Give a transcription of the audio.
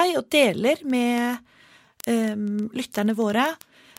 og deler med eh, lytterne våre